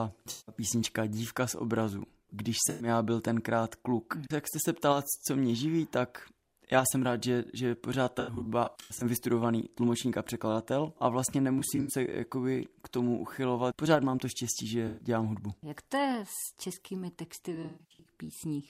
písnička Dívka z obrazu když jsem já byl tenkrát kluk. Jak jste se ptala, co mě živí, tak já jsem rád, že, že pořád ta je hudba. Já jsem vystudovaný tlumočník a překladatel a vlastně nemusím se jakoby k tomu uchylovat. Pořád mám to štěstí, že dělám hudbu. Jak to je s českými texty ve vašich písních?